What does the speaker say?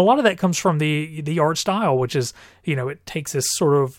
lot of that comes from the the art style, which is you know it takes this sort of